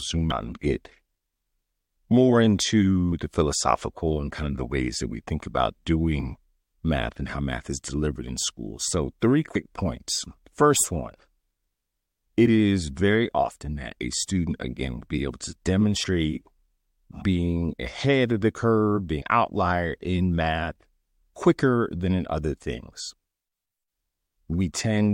zoom out and get more into the philosophical and kind of the ways that we think about doing math and how math is delivered in school. So, three quick points. First one it is very often that a student, again, will be able to demonstrate being ahead of the curve, being outlier in math quicker than in other things. We tend